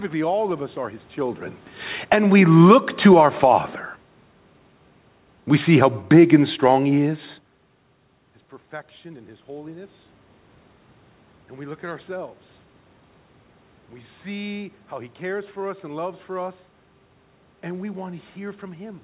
all of us are his children and we look to our Father. We see how big and strong He is, His perfection and His holiness. And we look at ourselves. We see how He cares for us and loves for us, and we want to hear from Him.